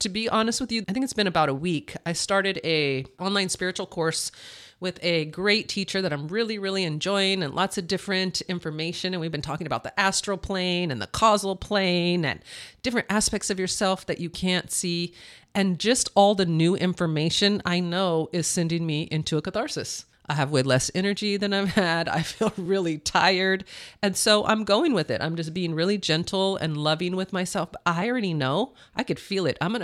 To be honest with you, I think it's been about a week. I started a online spiritual course with a great teacher that I'm really, really enjoying and lots of different information. And we've been talking about the astral plane and the causal plane and different aspects of yourself that you can't see. And just all the new information I know is sending me into a catharsis. I have way less energy than I've had. I feel really tired. And so I'm going with it. I'm just being really gentle and loving with myself. But I already know I could feel it. I'm going